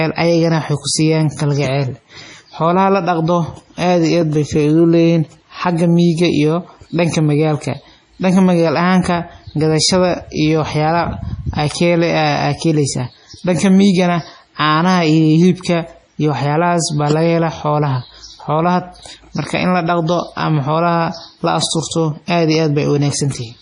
dareed aad iyo aad uwanagsantahay.